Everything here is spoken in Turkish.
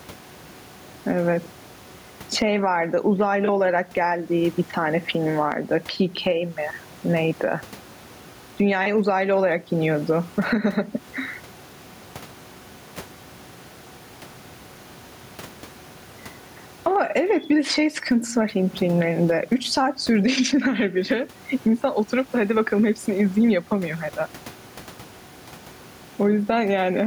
Evet. Şey vardı. Uzaylı olarak geldiği bir tane film vardı. PK mi? Neydi? Dünyaya uzaylı olarak iniyordu. Ama evet bir de şey sıkıntısı var Hint filmlerinde. 3 saat sürdüğü için her biri. İnsan oturup da hadi bakalım hepsini izleyeyim yapamıyor hala. O yüzden yani